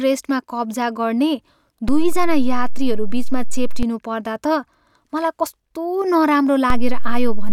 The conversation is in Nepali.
आर्मरेस्टमा कब्जा गर्ने दुईजना यात्रुहरू बिचमा चेप्टिनु पर्दा त मलाई कस्तो नराम्रो लागेर आयो भने